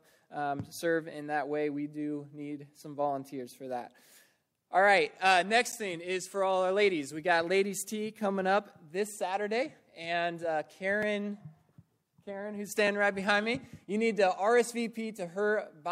um, serve in that way. We do need some volunteers for that. All right. Uh, next thing is for all our ladies. We got ladies' tea coming up this Saturday, and uh, Karen. Karen, who's standing right behind me, you need to RSVP to her